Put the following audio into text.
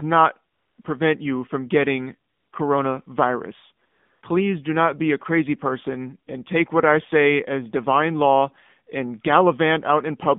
not prevent you from getting coronavirus. Please do not be a crazy person and take what I say as divine law and gallivant out in public,